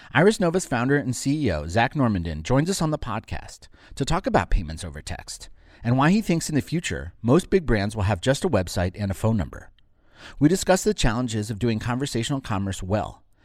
Iris Nova's founder and CEO, Zach Normandin, joins us on the podcast to talk about payments over text and why he thinks in the future most big brands will have just a website and a phone number. We discuss the challenges of doing conversational commerce well